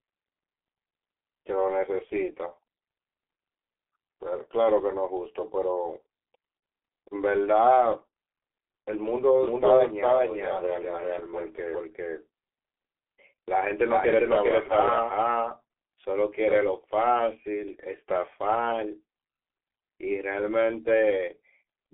que lo necesita. Pero claro que no es justo, pero en verdad el mundo está dañado ya realmente, porque la gente no quiere trabajar, solo quiere lo fácil, estafar, y realmente